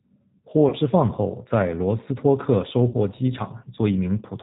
获释放后在罗斯托克收获机厂做一名普